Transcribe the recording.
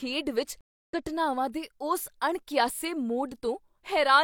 ਖੇਡ ਵਿੱਚ ਘਟਨਾਵਾਂ ਦੇ ਉਸ ਅਣਕਿਆਸੇ ਮੋਡ਼ ਤੋਂ ਹੈਰਾਨ